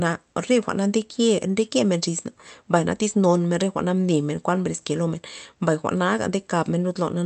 jwa'na re jwa'na ndeke ndemen xis na pero na tyz nom men re jwa'na nimen kuan mbres ke lo men, mbay jwa'naga ndekabmen lud loney